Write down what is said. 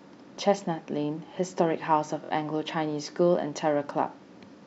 Chestnut Lane Historic House of Anglo Chinese School and Terror Club